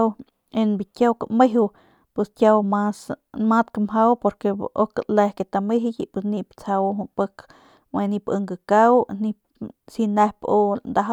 en biu kiau kamejeu namadtk mjau bu uk le ke tamejuye pus nip ing gakau si u nep kiau landajaunk